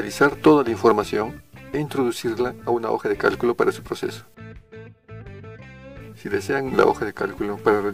toda la información e introducirla a una hoja de cálculo para su proceso. Si desean la hoja de cálculo para